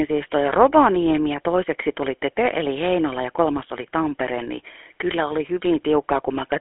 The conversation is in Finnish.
siis toi Robaniemi ja toiseksi tulitte te eli Heinola ja kolmas oli Tampere, niin kyllä oli hyvin tiukkaa, kun mä